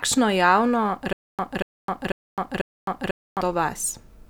Takšno javno kot o vas!